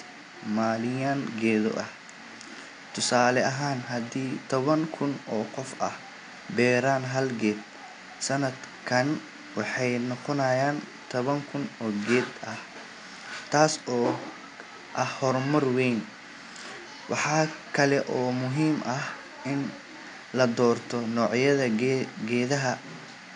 malaayiin geedo ah. Tusaale ahaan, haddii toban kun oo qof ay beeraan hal geed sannadkan, waxay noqonayaan toban kun oo geed – taas oo ah horumar weyn. Waxa kale oo muhiim ah in la doorto noocyada geedaha.